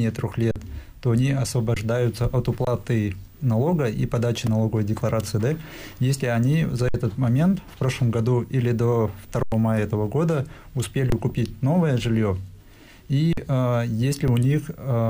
трех лет, то они освобождаются от уплаты налога и подачи налоговой декларации, да, если они за этот момент в прошлом году или до 2 мая этого года успели купить новое жилье, и э, если у них, э,